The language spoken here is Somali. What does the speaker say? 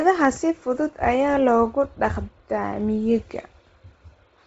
Idaha si fudud ayaa loogu dhaqdaa miyiga.